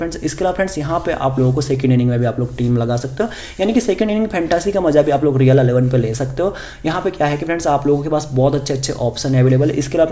friends इसके अलावा friends यहाँ पे आप लोगों को सेकंड इनिंग में भी आप लोग टीम लगा सकते हो यानी कि सेकंड इनिंग फैंटासी का मजा भी आप लोग रियल अलेवन पर ले सकते हो यहाँ पे क्या है कि फ्रेंड्स आप लोगों के पास बहुत अच्छे अच्छे ऑप्शन है अवेलेबल इसके अलावा